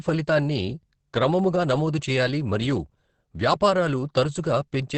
ఫలితాన్ని క్రమముగా నమోదు చేయాలి మరియు వ్యాపారాలు తరచుగా పెంచే